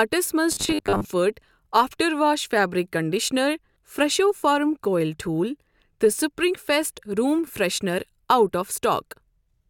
Carts مَنٛز چھِ comfort after wash fabric conditioner, Fresho farm quail ٹھوٗل تہٕ spring fest room freshener out of stock.